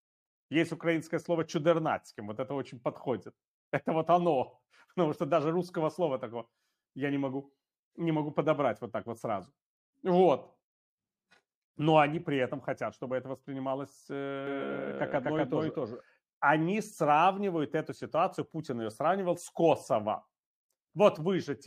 Есть украинское слово «чудернацким», вот это очень подходит. Это вот оно, потому что даже русского слова такого я не могу, не могу подобрать вот так вот сразу. Вот. Но они при этом хотят, чтобы это воспринималось э, как одно и то же. Они сравнивают эту ситуацию, Путин ее сравнивал с Косово. Вот вы же